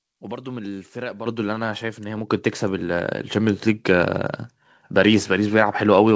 وبرضه من الفرق برضه اللي انا شايف ان هي ممكن تكسب الشامبيونز ليج باريس باريس بيلعب حلو قوي